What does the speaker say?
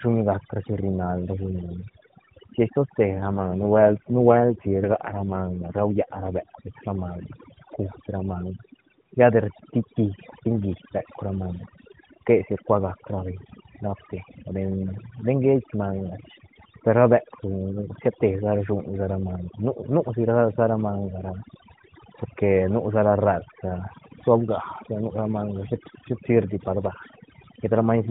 shuñgac rashi rrinal rashi manga sies toste ra manga nubuelt- nubuelt si rga ra manga raulla ra beuk dets manga cuit ra manga lla de rdiqui dingui beuk ra manga que si rcuagac ra beñ den- den geitk manga ish per ra beuk siatesa rsuñ ra manga nu- nu si sa manga ra porque nu sa ra razga ra suabga sa nu ra manga shet- shet sirbdi par daiñ llet ra maiñ